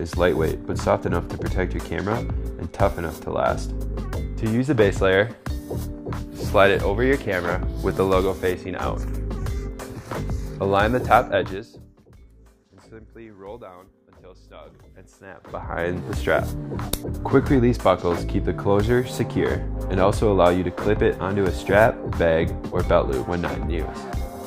is lightweight but soft enough to protect your camera and tough enough to last. To use the base layer, slide it over your camera with the logo facing out. Align the top edges and simply roll down until snug and snap behind the strap. Quick release buckles keep the closure secure and also allow you to clip it onto a strap, bag, or belt loop when not in use.